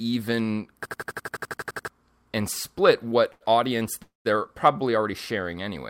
even and split what audience they're probably already sharing, anyways?